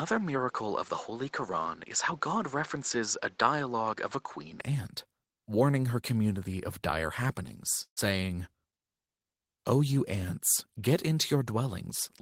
Another miracle of the Holy Quran is how God references a dialogue of a queen ant, warning her community of dire happenings, saying, O you ants, get into your dwellings,